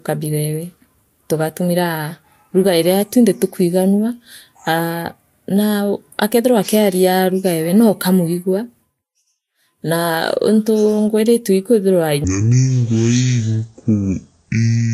kabilewe noo tugaturira lugha iria twinthe tukwiganua aa naa akeethirwa akiana lugha ewe nookamwigua naa untu ngwiritue ikwithirwa nyaa ningwaa inku